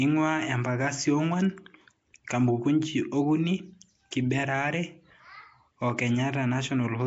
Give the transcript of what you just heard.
keingua, Embakasi(4),Kamukunji(3),kibera(2) o KNH(1).